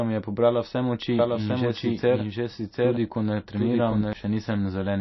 mi je pobrala vse moči in že sicer, tudi ko ne treniram, še nisem na zeleni